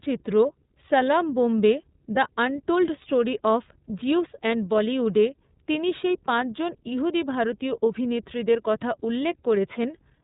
'সালাম Bombay the untold story of Jews and বলিউডে', তিনি সেই পাঁচজন ইহুদি ভারতীয় অভিনেত্রীদের কথা উল্লেখ করেছেন,